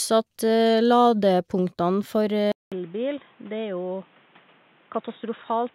at ladepunktene for elbil, det er jo katastrofalt